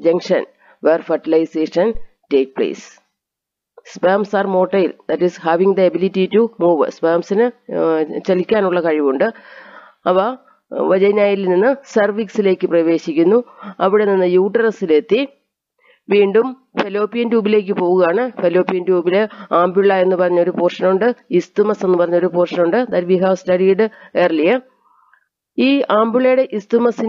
junction where fertilization take place sperms are motile that is having the ability to move സ്പാംസിന് ചലിക്കാനുള്ള കഴിവുണ്ട് അവ വജൈനയിൽ നിന്ന് സർവിക്സിലേക്ക് പ്രവേശിക്കുന്നു അവിടെ നിന്ന് യൂട്ടറസിലെത്തി വീണ്ടും ഫെലോപ്പിയൻ ട്യൂബിലേക്ക് പോവുകയാണ് ഫെലോപ്പിയൻ ട്യൂബില് ആംബുള എന്ന് പറഞ്ഞൊരു പോർഷനുണ്ട് ഇസ്തുമസ് എന്ന് പറഞ്ഞൊരു പോർഷനുണ്ട് that we have studied earlier ഈ ആംബുലയുടെ ഇസ്തുമസിന്റെയും